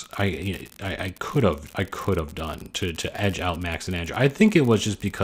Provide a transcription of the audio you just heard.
I I could have I could have done to to edge out Max and Andrew. I think it was just because